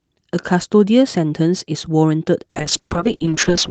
a custodial sentence is warranted as public interest